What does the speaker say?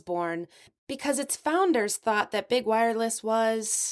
born because its founders thought that big wireless was,